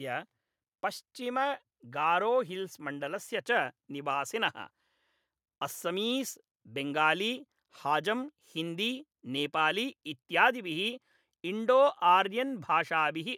पश्चिमगारोहिल्स्मण्डलस्य च निवासिनः, अस्समीस्, बेङ्गाली, हाजं, हिन्दी, नेपाली इत्यादिभिः इन्डोआर्यन्भाषाभिः